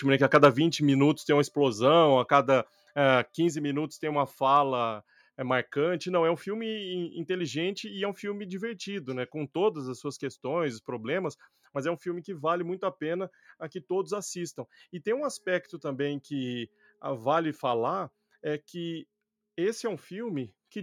né, que a cada 20 minutos tem uma explosão, a cada a, é, 15 minutos tem uma fala é, marcante. Não, é um filme inteligente e é um filme divertido, né, com todas as suas questões, problemas, mas é um filme que vale muito a pena a que todos assistam. E tem um aspecto também que vale falar é que esse é um filme que